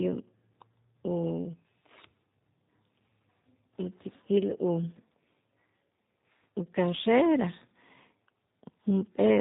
utzijil u karrera junp'ee